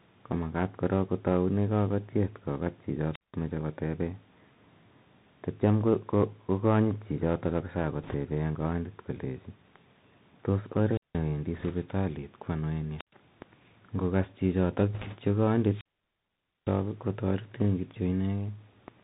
ko makat korok ko taune kakatiet kokat chichotok mache kotepe tatiam ko kanyit chichotok kapisa ak kotepe eng' kanyit kolechi, "Tos oret wendi sipitalit ko ano en yu". Ngokas chichotok korok kondit ko taretin kityo inegei.